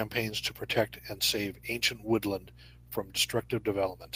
campaigns to protect and save ancient woodland from destructive development.